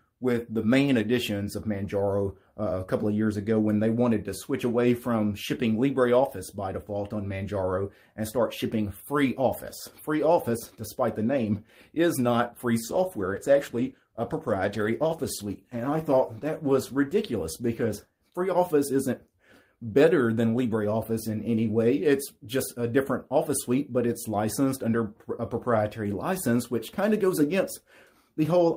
with the main editions of Manjaro uh, a couple of years ago when they wanted to switch away from shipping LibreOffice by default on Manjaro and start shipping free office. Free office, despite the name, is not free software. It's actually a proprietary office suite. And I thought that was ridiculous because free office isn't better than LibreOffice in any way. It's just a different office suite, but it's licensed under a proprietary license, which kind of goes against the whole